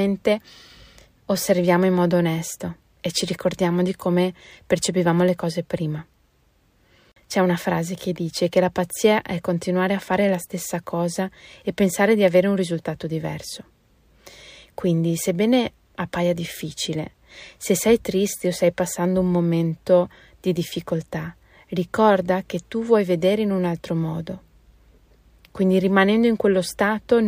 veramente osserviamo in modo onesto e ci ricordiamo di come percepivamo le cose prima. C'è una frase che dice che la pazzia è continuare a fare la stessa cosa e pensare di avere un risultato diverso. Quindi, sebbene appaia difficile, se sei triste o stai passando un momento di difficoltà, ricorda che tu vuoi vedere in un altro modo. Quindi rimanendo in quello stato